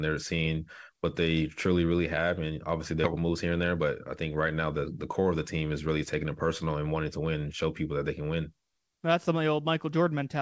they're seeing what they truly, really have. And obviously they'll couple moves here and there. But I think right now the, the core of the team is really taking it personal and wanting to win and show people that they can win. That's some of the old Michael Jordan mentality.